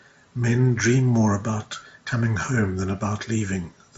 "Men dream more about coming home than about leaving," the